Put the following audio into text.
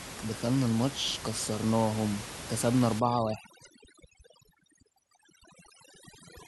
دخلنا الماتش كسرناهم كسبنا أربعة واحد